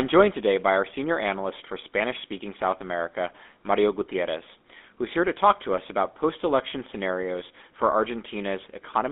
joined today by our senior analyst for Spanish speaking South America, Mario Gutierrez, who's here to talk to us about post election scenarios for Argentina's economy